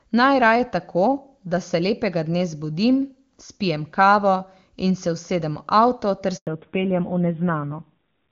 Najraje tako, da se lepega dne zbudim, spijem kavo in se usedem v avto ter se odpeljem v neznano.